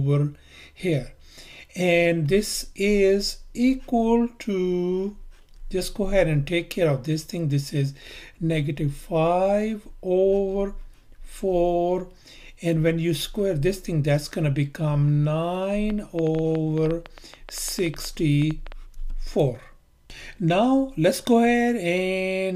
here. And this is equal to just go ahead and take care of this thing this is negative 5 over 4 and when you square this thing, that's going to become 9 over 64. Now let's go ahead and